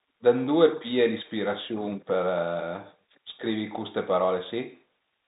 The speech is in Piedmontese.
Da ëndua pìe l'inspirasiun për scrivi custe parole si?